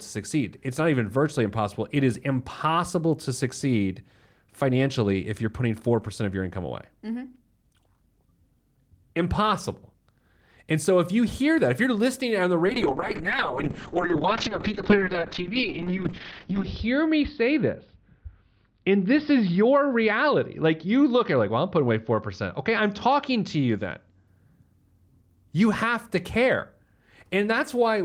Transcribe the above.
to succeed. It's not even virtually impossible. It is impossible to succeed financially if you're putting 4% of your income away. Mm-hmm. Impossible. And so if you hear that, if you're listening on the radio right now and or you're watching on PeteThePlanner.tv and you you hear me say this, and this is your reality. Like you look at like, well, I'm putting away 4%. Okay, I'm talking to you then. You have to care. And that's why